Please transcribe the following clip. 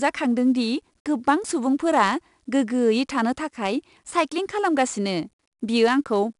रंजाखांदों दि गोबां सुबुंफोरा गोगोयै थानो थाखाय साइक्लिं खालामगासिनो। बियो आंखौ